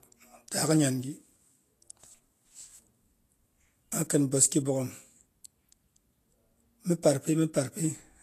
taal nyangi akin boski bogghom mɨ parpi mɨ parpi,